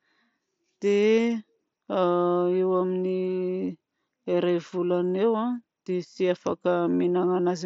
dia eo amin'ny iray volana eo dia tsy afaka mihinana anazy